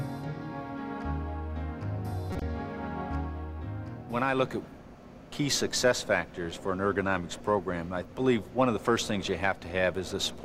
when I look at key success factors for an ergonomics program, I believe one of the first things you have to have is the support